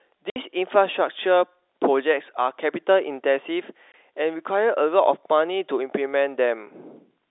these infrastructure projects are capital intensive and require a lot of money to implement them